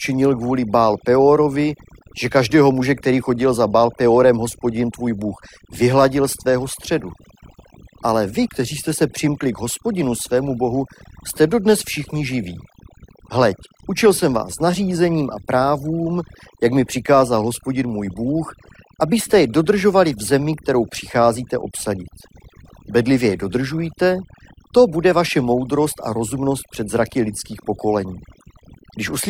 učinil kvůli Bál Peorovi, že každého muže, který chodil za Bál Peorem, hospodin tvůj Bůh, vyhladil z tvého středu. Ale vy, kteří jste se přimkli k hospodinu svému bohu, jste dodnes všichni živí. Hleď, učil jsem vás nařízením a právům, jak mi přikázal hospodin můj Bůh, abyste je dodržovali v zemi, kterou přicházíte obsadit. Bedlivě je dodržujte, to bude vaše moudrost a rozumnost před zraky lidských pokolení. Když uslyší